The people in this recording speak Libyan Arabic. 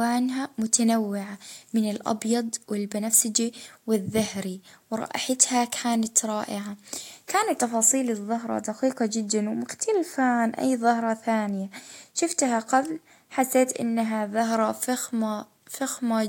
اللي فات اه منظرها يعطيك إحساس بالراحة والجمال الطبيعي.